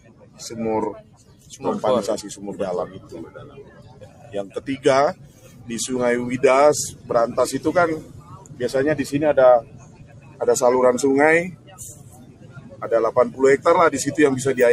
sumur kompensasi sumur dalam itu. Yang ketiga di Sungai Widas Berantas itu kan biasanya di sini ada ada saluran sungai, ada 80 hektar lah di situ yang bisa diairi